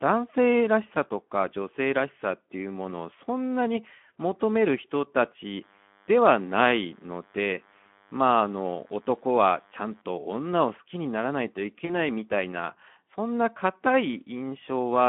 男性らしさとか女性らしさっていうものをそんなに求める人たちではないので、まああの男はちゃんと女を好きにならないといけないみたいなそんな硬い印象は